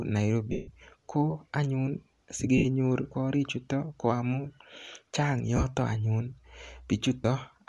Nairobi ko anyun sikenyor korichuto ko amun chang yoto anyun bichuto